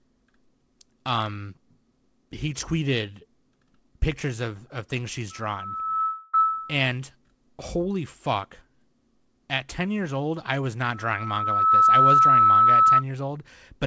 um, he tweeted pictures of, of things she's drawn. And holy fuck. At 10 years old, I was not drawing manga like this. I was drawing manga at 10 years old, but